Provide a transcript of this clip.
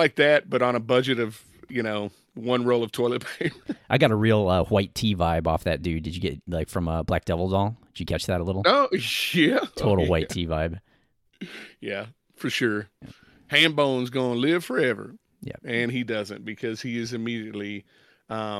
like that but on a budget of you know one roll of toilet paper. I got a real uh, white tea vibe off that dude. Did you get like from uh, Black Devil doll? Did you catch that a little? Oh yeah, oh, total oh, white tea vibe. Yeah, for sure. Yeah. Ham Bone's gonna live forever. Yeah, and he doesn't because he is immediately um,